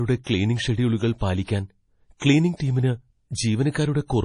cleaning ഷെഡ്യൂളുകൾ പാലിക്കാൻ cleaning ടീമിന് ജീവനക്കാരുടെ